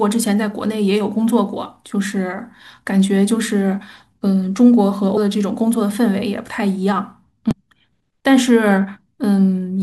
国之前，在国内也有工作过，就是感觉就是，嗯，中国和欧的这种工作的氛围也不太一样。但是，嗯，